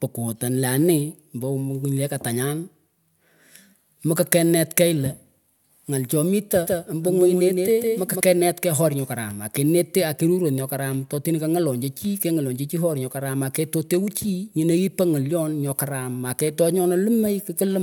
pokot lehanih mbo nyileh katanyan mekah kenet keyh lah ngal chomitah mba ngunyineteh mekahkenet keyh horr nyoh karam akeneth kirurat nyohkaram tohtinah kangalolochi chih kengalochi chi horr nyoh karam aketoteuh chih nyinah yipah ngalyon nyohkaram aketoteun chih nyinah yieah ngalyon nyokharam akeh toh nyono